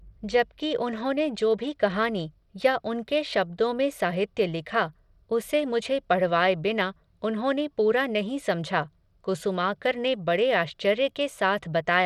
जबकि उन्होंने जो भी कहानी, या उनके शब्दों में साहित्य लिखा, उसे मुझे पढ़वाए बिना, उन्होंने पूरा नहीं समझा, कुसुमाकर ने बड़े आश्चर्य के साथ बताया